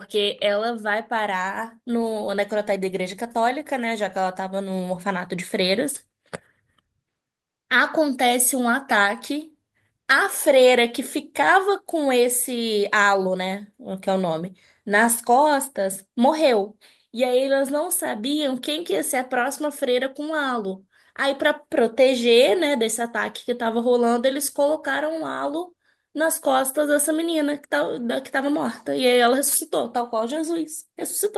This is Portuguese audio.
porque ela vai parar no necrotério da Igreja Católica, né? Já que ela estava num orfanato de freiras. acontece um ataque. A freira que ficava com esse halo, né? o Que é o nome, nas costas, morreu. E aí elas não sabiam quem que ia ser a próxima freira com halo. Aí, para proteger, né, desse ataque que estava rolando, eles colocaram um halo nas costas dessa menina que, tá, que tava morta. E aí ela ressuscitou, tal qual Jesus ressuscitou.